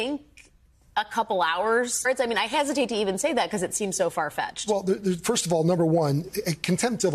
a couple hours cards? I mean, I hesitate to even say that because it seems so far fetched. Well, first of all, number one, contempt civil